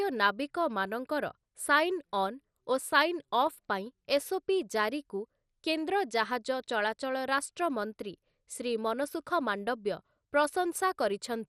ନାବିକମାନଙ୍କର sign on ଓ sign off ପାଇଁ SOP ଜାରିକୁ କେନ୍ଦ୍ର ଜାହାଜ ଚଳାଚଳ ରାଷ୍ଟ୍ର ମନ୍ତ୍ରୀ ଶ୍ରୀ ମନସୁଖ ମାଣ୍ଡବ୍ୟ ପ୍ରଶଂସା କରିଛନ୍ତି ।